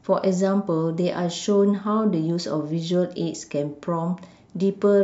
for example they are shown how the use of visual aids can prompt deeper